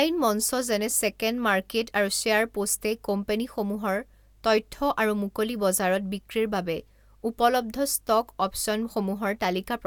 মঞ্চ যেনে second market আৰু শ্বেয়াৰ পোষ্টে কোম্পানীসমূহৰ তথ্য আৰু মুকলি বজাৰত বিক্ৰীৰ বাবে উপলব্ধ ষ্টক অপ্চনসমূহৰ তালিকা